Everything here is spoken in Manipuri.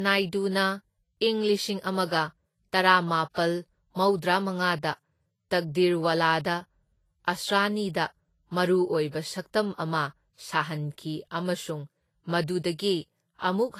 ꯔꯃꯥꯅꯥꯏꯗꯨꯅ ꯏꯪ ꯂꯤꯁꯤꯡ ꯑꯃꯒ ꯇꯔꯥꯃꯥꯄꯜ ꯃꯧꯗ꯭ꯔꯥꯃꯉꯥꯗ ꯇꯛꯗꯤꯔꯋꯥꯂꯥꯗ ꯑꯁ꯭ꯔꯥꯅꯤꯗ ꯃꯔꯨꯑꯣꯏꯕ ꯁꯛꯇꯝ ꯑꯃ ꯁꯥꯍꯟꯈꯤ ꯑꯃꯁꯨꯡ ꯃꯗꯨꯗꯒꯤ ꯑꯃꯨꯛ